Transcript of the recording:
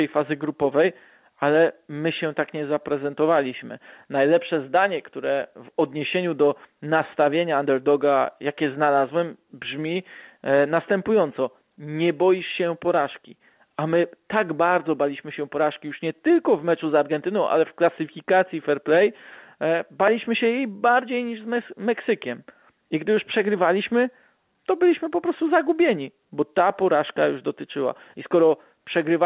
fazy grupowej, ale my się tak nie zaprezentowaliśmy. Najlepsze zdanie, które w odniesieniu do nastawienia underdoga, jakie znalazłem, brzmi e, następująco: Nie boisz się porażki. A my tak bardzo baliśmy się porażki już nie tylko w meczu z Argentyną, ale w klasyfikacji fair play. E, baliśmy się jej bardziej niż z Meksykiem. I gdy już przegrywaliśmy, to byliśmy po prostu zagubieni, bo ta porażka już dotyczyła. I skoro